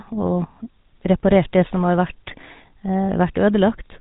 Og reparert det som har vært vært ødelagt.